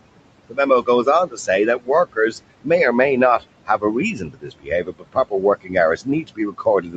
The memo goes on to say that workers may or may not have a reason for this behaviour, but proper working hours need to be recorded in their